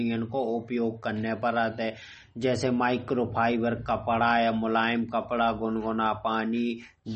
को उपयोग करने परत है। जैसे माइक्रो फाइबर कपड़ा या मुलायम कपड़ा गुनगुना पानी